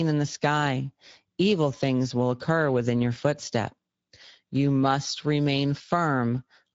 in the sky, evil things will occur within your footstep. You must remain firm